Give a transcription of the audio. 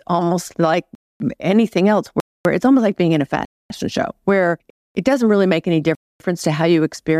almost like anything else, where it's almost like being in a fashion show, where it doesn't really make any difference to how you